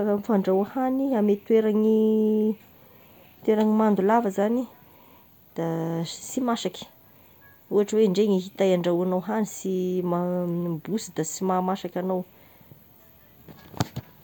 sakafo- fandrahoa hagny, ame toeragny toeragny mando lava zagny, da sy masaky, ohatry oe ndre gn'hitay andrahognao hagny sy sy ma- bosy da sy mahamasaky agnao.